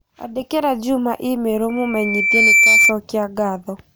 Andĩkĩre Juma i-mīrū ũmũmenyithie nitũacokia ngatho